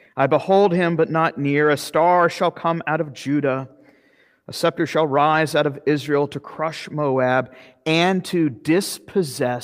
I behold him, but not near. A star shall come out of Judah. A scepter shall rise out of Israel to crush Moab and to dispossess